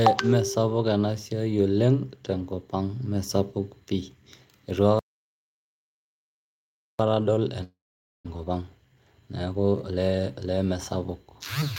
mesapuk ena siai oleng' tenkop ang' mesapuk pii, itu aikata adol tenkop ang'. Neeku olee mee sapuk.